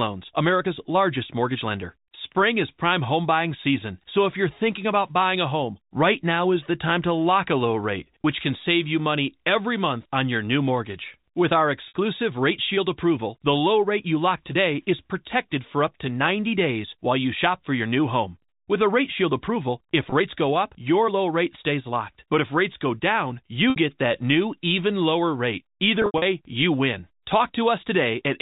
Loans, America's largest mortgage lender. Spring is prime home buying season, so if you're thinking about buying a home, right now is the time to lock a low rate, which can save you money every month on your new mortgage. With our exclusive Rate Shield approval, the low rate you lock today is protected for up to 90 days while you shop for your new home. With a Rate Shield approval, if rates go up, your low rate stays locked. But if rates go down, you get that new, even lower rate. Either way, you win. Talk to us today at